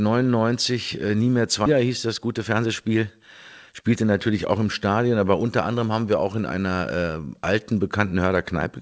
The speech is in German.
1999, äh, nie mehr zweite Liga hieß das gute Fernsehspiel. Spielte natürlich auch im Stadion, aber unter anderem haben wir auch in einer äh, alten, bekannten Hörderkneipe